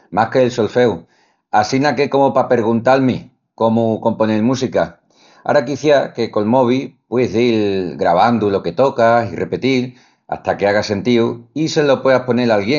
más que'l solfeu assina que comu pa perguntal-mi comu componel música… Ara quiciás que col mobi pueis dil gravandu lo que tocas i repetil hata que haga sentíu i se lo pueas ponel a